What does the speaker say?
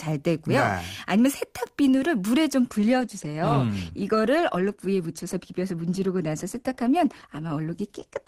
잘 되고요. 네. 아니면 세탁 비누를 물에 좀 불려 주세요. 음. 이거를 얼룩 부위에 묻혀서 비벼서 문지르고 나서 세탁하면 아마 얼룩이 깨끗하게